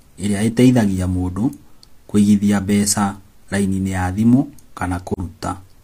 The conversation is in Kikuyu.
ĩrĩa ĩteithagia mũndũ kũigithia mbeca raini-inĩ ya thimũ kana kũruta,